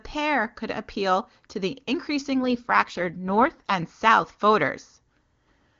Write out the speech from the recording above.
pair could appeal to the increasingly fractured North and South voters.